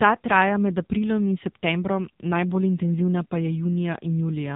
Ta traja med aprilom in septembrom, najbolj intenzivna pa je junija in julija.